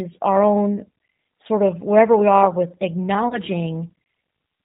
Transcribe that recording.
our own sort of wherever we are with acknowledging